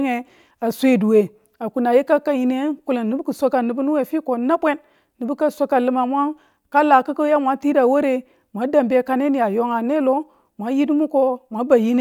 a sweduwe a kun a yika ka yineng nu kulunu nibu ki swaka nibu nu we fiko nabwen nibu ka swaka limang mwangu ka la kiki yamang ti a ware, mwan dang be kane ni a yo a nelo, mang yidu miko mwan ba yineng